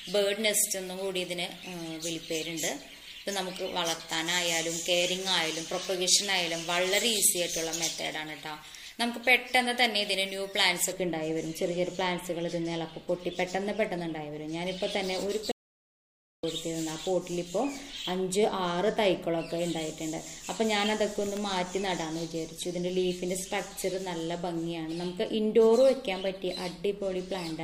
bird nest എന്നും കൂടി ഇതിന് വിളിപ്പേരുണ്ട് ഇത് നമുക്ക് വളർത്താനായാലും കെയറിങ് ആയാലും പ്രൊപ്പഗേഷൻ ആയാലും വളരെ ഈസി ആയിട്ടുള്ള മെത്തേഡാണ് കേട്ടോ നമുക്ക് പെട്ടെന്ന് തന്നെ ഇതിന് ന്യൂ പ്ലാന്റ്സ് ഒക്കെ ഉണ്ടായി വരും ചെറിയ ചെറിയ പ്ലാന്റ്സുകൾ ഇതിന് നിന്ന് പൊട്ടി പെട്ടെന്ന് പെട്ടെന്ന് ഉണ്ടായി വരും ഞാനിപ്പോൾ തന്നെ ഒരു കൊടുത്തിരുന്നത് ആ പോട്ടിലിപ്പോൾ അഞ്ച് ആറ് തൈക്കളൊക്കെ ഉണ്ടായിട്ടുണ്ട് അപ്പോൾ ഞാനതൊക്കെ ഒന്ന് മാറ്റി നടാമെന്ന് വിചാരിച്ചു ഇതിൻ്റെ ലീഫിൻ്റെ സ്ട്രക്ചർ നല്ല ഭംഗിയാണ് നമുക്ക് ഇൻഡോർ വെക്കാൻ പറ്റിയ അടിപൊളി പ്ലാന്റാണ്